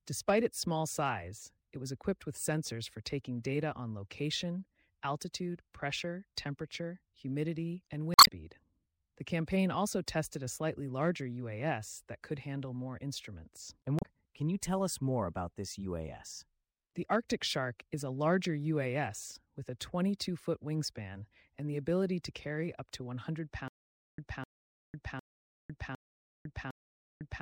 Despite its small size, it was equipped with sensors for taking data on location altitude, pressure, temperature, humidity, and wind speed. The campaign also tested a slightly larger UAS that could handle more instruments. And Can you tell us more about this UAS? The Arctic Shark is a larger UAS with a 22 foot wingspan and the ability to carry up to 100 pounds